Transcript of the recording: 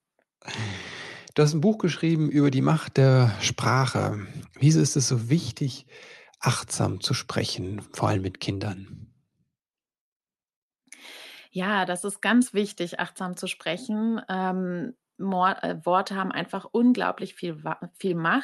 Du hast ein Buch geschrieben über die Macht der Sprache. Wieso ist es so wichtig, achtsam zu sprechen, vor allem mit Kindern? Ja, das ist ganz wichtig, achtsam zu sprechen. Ähm, äh, Worte haben einfach unglaublich viel, viel Macht.